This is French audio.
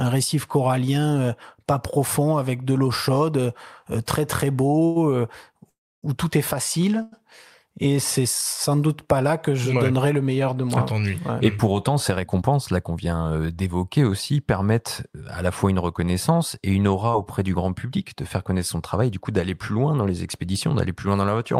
récif corallien euh, pas profond avec de l'eau chaude, euh, très très beau, euh, où tout est facile. Et c'est sans doute pas là que je donnerai le meilleur de moi. Et pour autant, ces récompenses là qu'on vient euh, d'évoquer aussi permettent euh, à la fois une reconnaissance et une aura auprès du grand public, de faire connaître son travail, du coup d'aller plus loin dans les expéditions, d'aller plus loin dans la voiture.